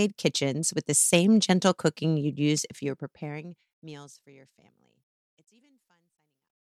kitchens with the same gentle cooking you'd use if you were preparing meals for your family. It's even fun signing up.